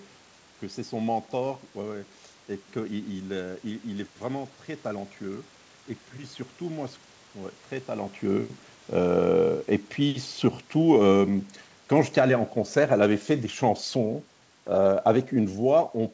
que c'est son mentor ouais, ouais, et qu'il il, il, euh, il- il est vraiment très talentueux. Et puis surtout, moi, ce- ouais, très talentueux. Euh, et puis surtout, euh, quand j'étais allé en concert, elle avait fait des chansons euh, avec une voix. On pense